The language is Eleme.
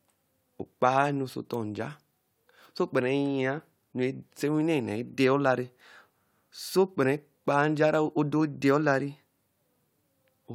okpaa enu ɔsɔ ɔtɔɔ nja. Sɔ ɔkpara nyi-a enu nsewine naa ede-e olarɛ, sɔ okpara ekpa-a nja nẹ odo edɛ-ɛ olarɛ,